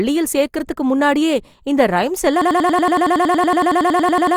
பள்ளியில் சேர்க்கறதுக்கு முன்னாடியே, இந்த ரைம்ஸ் எல்லாம்